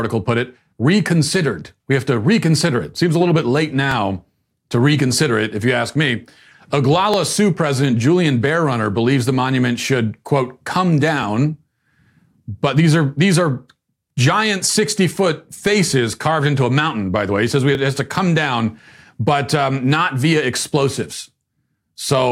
article put it, reconsidered. We have to reconsider it. Seems a little bit late now to reconsider it, if you ask me. Oglala Sioux President Julian Bear Runner believes the monument should, quote, come down. But these are these are giant 60 foot faces carved into a mountain, by the way. He says it has to come down, but um, not via explosives. So,